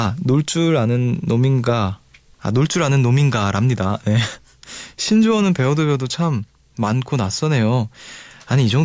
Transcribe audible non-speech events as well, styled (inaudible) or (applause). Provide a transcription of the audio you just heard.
놀 줄 아는 놈인가 아 놀 줄 아는 놈인가 랍니다. 네. (laughs) 신조어는 배워도 배워도 참 많고 낯서네요. 아니 이